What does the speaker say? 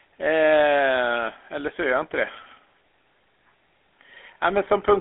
Eh, eller så gör jag inte det. Ja, men som punkt